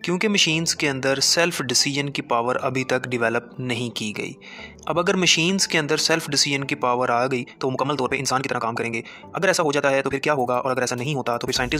کیونکہ مشینز کے اندر سیلف ڈیسیجن کی پاور ابھی تک ڈیولپ نہیں کی گئی اب اگر مشینز کے اندر سیلف ڈیسیجن کی پاور آ گئی تو وہ مکمل طور پہ انسان کی طرح کام کریں گے اگر ایسا ہو جاتا ہے تو پھر کیا ہوگا اور اگر ایسا نہیں ہوتا تو پھر سائنٹسٹ